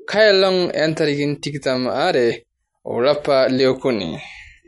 kaa olong' intarikini tikitam aare olapa leokuni